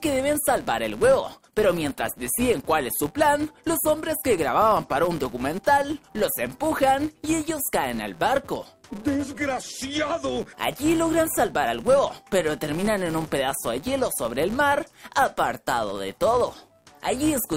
que deben salvar el huevo. Pero mientras deciden cuál es su plan, los hombres que grababan para un documental los empujan y ellos caen al barco. ¡Desgraciado! Allí logran salvar al huevo, pero terminan en un pedazo de hielo sobre el mar, apartado de todo allí